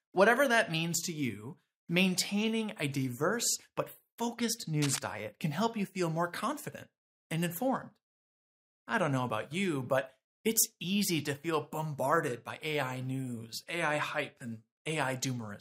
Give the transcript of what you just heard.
Whatever that means to you, maintaining a diverse but focused news diet can help you feel more confident and informed. I don't know about you, but it's easy to feel bombarded by AI news, AI hype, and AI doomerism.